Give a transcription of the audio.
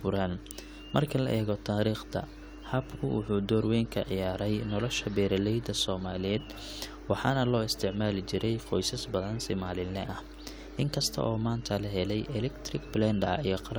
uburburan, marka laego tariqda, habku wuxu dor weyn kaciyare nolosha beraleyda somaliyed, waxa nah loo istacmali jire qosas badhan si malin laa ah inkasto oo manta laheley electric blender iyoh qalab